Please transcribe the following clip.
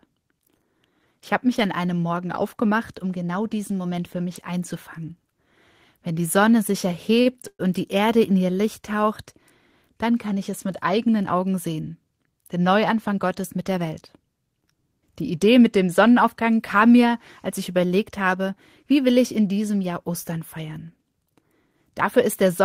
Ich habe mich an einem Morgen aufgemacht, um genau diesen Moment für mich einzufangen. Wenn die Sonne sich erhebt und die Erde in ihr Licht taucht, dann kann ich es mit eigenen Augen sehen. Der Neuanfang Gottes mit der Welt. Die Idee mit dem Sonnenaufgang kam mir, als ich überlegt habe, wie will ich in diesem Jahr Ostern feiern. Dafür ist der